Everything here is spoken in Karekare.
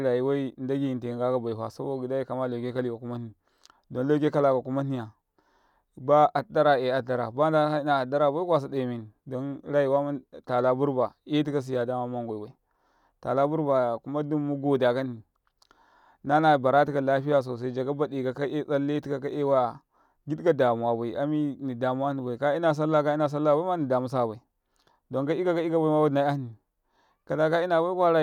rayuwai n ɗ agai yinteka nga ka baifa saboka gi ɗ ai lauke kali ka kuma hni ɗ on lauke kalaka kuma hniya ba a ɗ ɗ ara 'yai a ɗ ɗ ara bamansa ina a ɗ ɗ u rabaiku sa ɗ awe meni ɗ onrayuwa man bai tala burba kuma ɗ um mugo ɗ akanni, nana baratika lafiya soasia jagaba ɗ i ka 'yai n ɗ ire tikau ka yai waya gi ɗ i ka ɗ amuwa bai ami nni ɗ amuwa nni bai ka ina salla kaina salla bai ma nni ɗ amusaka bai ' ami ɗ on ka ika ka iko baima wa ɗ i na 'ya nni. ka ɗ a ka ina baiku